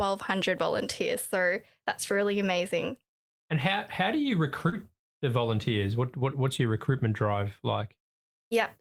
1,200 volunteers. So that's really amazing. And how, how do you recruit the volunteers? What, what What's your recruitment drive like? Yeah,